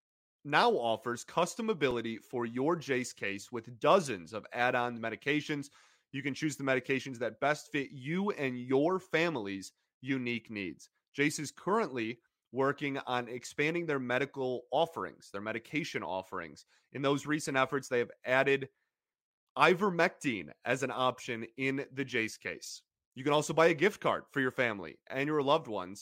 now offers custom ability for your Jase case with dozens of add on medications. You can choose the medications that best fit you and your family's unique needs. Jase is currently working on expanding their medical offerings, their medication offerings. In those recent efforts, they have added ivermectin as an option in the Jase case. You can also buy a gift card for your family and your loved ones.